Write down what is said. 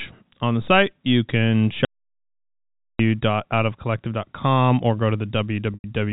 on the site. You can shop www.outofcollective.com or go to the